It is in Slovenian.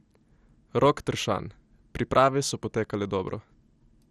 Rok Tršan: "Priprave so potekale dobro.